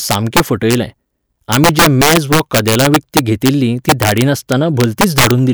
सामकें फटयलें. आमी जें मेज वो कदेलां विकती घेतिल्लीं तीं धाडिनासताना भलतींच धाडून दिल्लीं